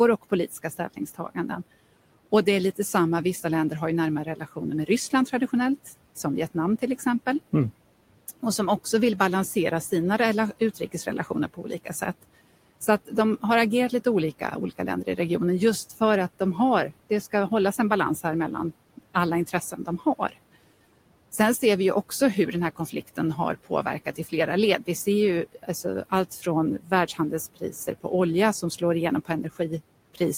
och politiska ställningstaganden. Och det är lite samma, vissa länder har ju närmare relationer med Ryssland traditionellt, som Vietnam till exempel. Mm. Och som också vill balansera sina utrikesrelationer på olika sätt. Så att de har agerat lite olika, olika länder i regionen just för att de har, det ska hållas en balans här mellan alla intressen de har. Sen ser vi ju också hur den här konflikten har påverkat i flera led. Vi ser ju alltså allt från världshandelspriser på olja som slår igenom på energipriser